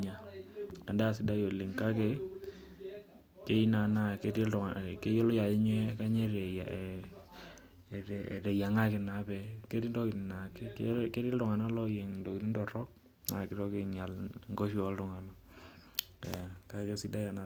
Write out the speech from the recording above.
endaa sidai oleng kake eyieu naa neiyiolou ajo kainyio eteyiang'aki amuu ketii naitamuoi nkoshuaa oo ltung'anak kake keisidai ena